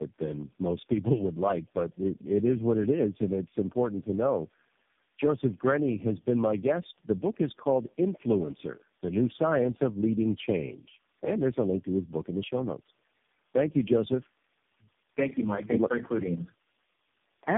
it than most people would like, but it, it is what it is, and it's important to know Joseph Grenny has been my guest. The book is called Influencer The New Science of Leading Change. And there's a link to his book in the show notes. Thank you, Joseph. Thank you, Mike. Thanks for including us. As